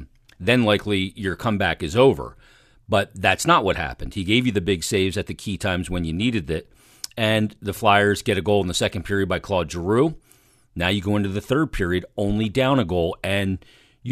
then likely your comeback is over. But that's not what happened. He gave you the big saves at the key times when you needed it. And the Flyers get a goal in the second period by Claude Giroux. Now you go into the third period only down a goal. And